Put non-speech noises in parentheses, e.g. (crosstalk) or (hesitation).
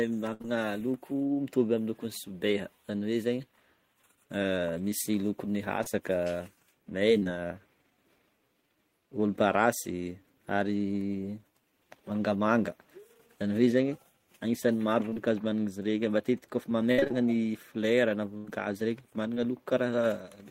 managna loko mitovy amin'ny lokon'ny sobeha zany hoe zegny (hesitation) misy lokony hasaka, mena, volomparasy ary mangamanga, zany hoe zegny agnisany maro ny voninkazo managna izy regny matetika kaofa mamelagna ny folera na voninkazo regny managna loko karaha